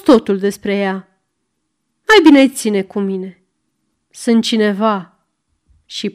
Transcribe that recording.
totul despre ea. Mai bine ține cu mine. Sunt cineva și